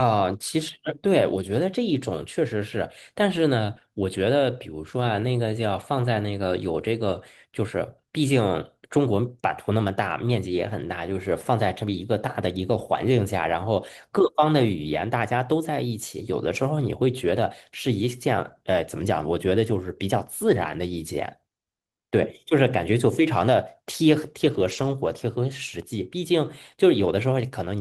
啊，其实对，我觉得这一种确实是，但是呢，我觉得比如说啊，那个叫放在那个有这个，就是毕竟中国版图那么大，面积也很大，就是放在这么一个大的一个环境下，然后各方的语言大家都在一起，有的时候你会觉得是一件，呃，怎么讲？我觉得就是比较自然的意见。对，就是感觉就非常的贴合贴合生活，贴合实际。毕竟就是有的时候，可能